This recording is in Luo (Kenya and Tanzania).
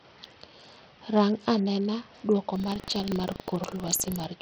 Rang anena duoko mar chal mar kor lwasi ma